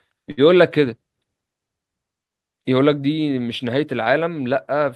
يقول لك كده يقول لك دي مش نهاية العالم لا